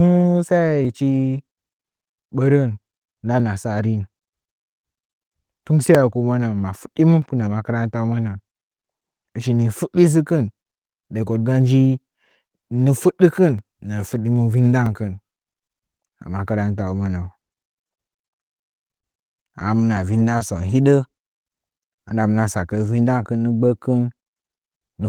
kɨl sayechi ɓarən nda na sarin tun sayeku nəngən ma fudimfu pumal ma marantaunəngan hɨchi ni fudɗi dzɨkɨn leko digən nji ngɨ fuddikɨn nə’ə fudɗimɨn vinɗan kɨn a makar an taunəngən amma vɨndan səu lidə andamna mɨ nə tsakə’ə vindan kɨn nggɨ gbəkɨn nggɨ